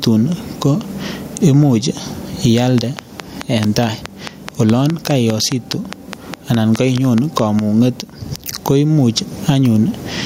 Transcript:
netun ko Imuch ialde en tai olon kaiyositu Alan oloon kain yon kamunget